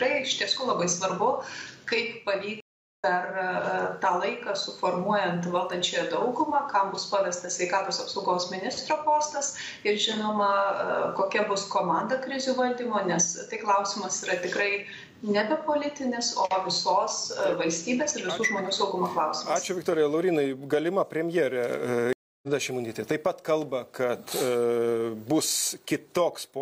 tikrai iš tiesų labai svarbu, kaip pavyks per tą laiką suformuojant valdančiąją daugumą, kam bus pavestas sveikatos apsaugos ministro postas ir žinoma, kokia bus komanda krizių valdymo, nes tai klausimas yra tikrai nebe politinis, o visos e, valstybės ir visų Ačiū. žmonių saugumo klausimas. Ačiū, Viktorija Laurinai. Galima premjerė e, Ingrida Šimunytė taip pat kalba, kad e, bus kitoks